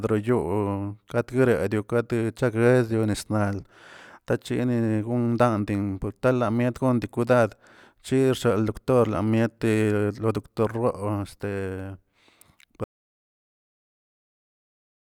goo gatguerier kate chegguezlio neznal tacheni gon dandi talamiet gon di kwidad bchi xaldoctor miate tolodorroo este